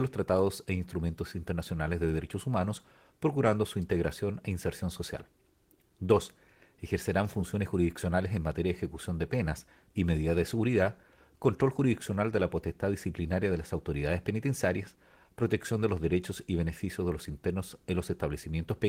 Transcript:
los tratados e instrumentos internacionales de derechos humanos, procurando su integración e inserción social. 2. Ejercerán funciones jurisdiccionales en materia de ejecución de penas y medidas de seguridad, control jurisdiccional de la potestad disciplinaria de las autoridades penitenciarias, protección de los derechos y beneficios de los internos en los establecimientos